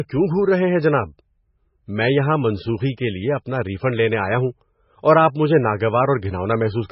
کیوں گھور رہے ہیں جناب؟ میں یہاں منسوخی کے لیے اپنا ری فنڈ لینے آیا ہوں اور آپ مجھے ناگوار اور گھناؤنا محسوس